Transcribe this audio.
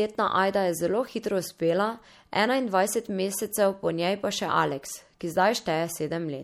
Ajda je zelo hitro uspela, enaindvajset mesecev po njej pa še Aleks, ki zdaj šteje sedem